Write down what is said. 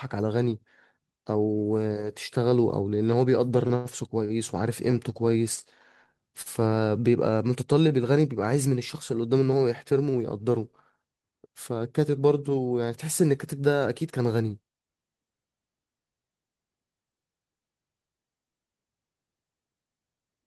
على غني أو آه، تشتغله أو لأن هو بيقدر نفسه كويس وعارف قيمته كويس فبيبقى متطلب الغني بيبقى عايز من الشخص اللي قدامه إن هو يحترمه ويقدره فالكاتب برضو يعني تحس إن الكاتب ده أكيد كان غني